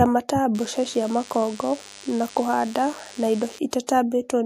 Ramata mbũca cia makongo na kũhanda na indo ĩtatambĩtwo